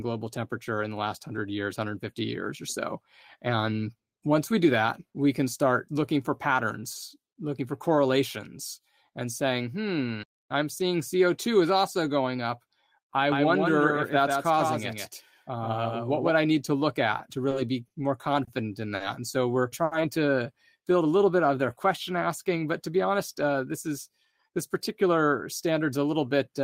global temperature in the last 100 years 150 years or so and once we do that we can start looking for patterns looking for correlations and saying, hmm, I'm seeing CO2 is also going up. I wonder if that's causing it. Uh, what would I need to look at to really be more confident in that? And so we're trying to build a little bit of their question asking. But to be honest, uh, this is this particular standard's a little bit.